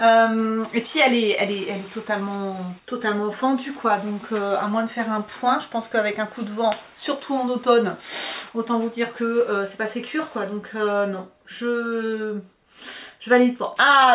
euh, et puis elle est, elle est, elle totalement, totalement fendue quoi donc à moins de faire un point je pense qu'avec un coup de vent surtout en automne autant vous dire que c'est pas sécure quoi donc non je je valide pas. Ah,